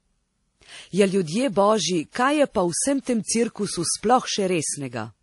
Ja, ljudje božji, kaj je pa v vsem tem cirkusu sploh še resnega?